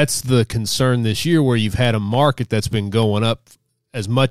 the concern this year where you've had a market that's been going up as much